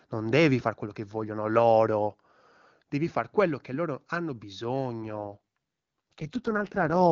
non devi fare quello che vogliono loro devi fare quello che loro hanno bisogno, che è tutta un'altra